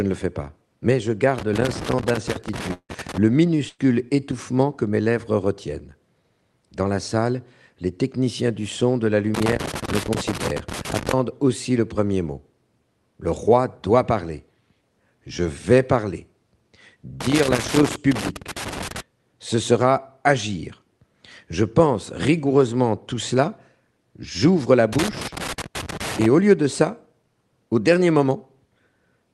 ne le fais pas. Mais je garde l'instant d'incertitude, le minuscule étouffement que mes lèvres retiennent. Dans la salle, les techniciens du son, de la lumière me considèrent, attendent aussi le premier mot. Le roi doit parler. Je vais parler. Dire la chose publique. Ce sera agir. Je pense rigoureusement tout cela, j'ouvre la bouche, et au lieu de ça, au dernier moment,